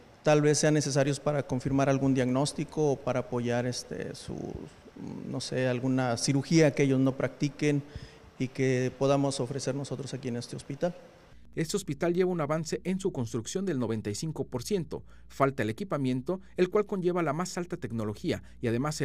tal vez sean necesarios para confirmar algún diagnóstico o para apoyar este, no sé, alguna cirugía que ellos no practiquen y que podamos ofrecer nosotros aquí en este hospital. Este hospital lleva un avance en su construcción del 95%, falta el equipamiento, el cual conlleva la más alta tecnología y además